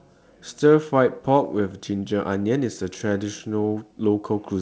Stir Fry Pork with Ginger Onions IS A Traditional Local